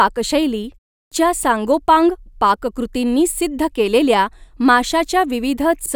पाकशैली तिच्या सांगोपांग पाककृतींनी सिद्ध केलेल्या माशाच्या विविध चमचमीत